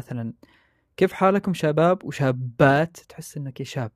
مثلا كيف حالكم شباب وشابات تحس انك